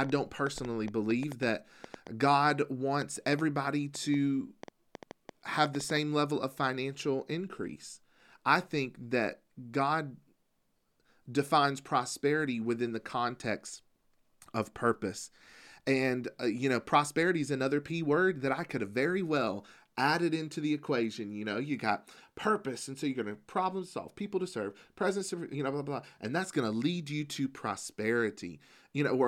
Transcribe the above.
don't personally believe that God wants everybody to have the same level of financial increase. I think that God defines prosperity within the context of purpose. And, uh, you know, prosperity is another P word that I could have very well added into the equation. You know, you got purpose, and so you're going to problem solve, people to serve, presence, you know, blah, blah, blah. And that's going to lead you to prosperity, you know, or,